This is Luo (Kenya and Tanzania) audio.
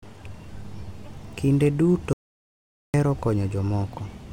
Kinde duto ohero konyo jomoko.